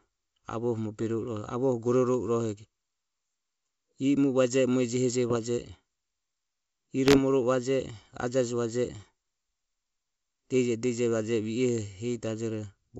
avoho moberovo irohe avoho gororovo irohego i o mu e vaje e mue jeho jehe va je e iromorove va je e ajaje va je e diehije diehije e va je e vi ehe vi ehe jeoho